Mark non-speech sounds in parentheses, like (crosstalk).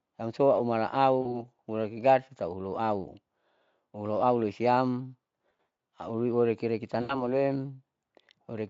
sam sou mala au huleki garis tau ulo au ulo au loisiam au loi reke reke sanam olem (noise)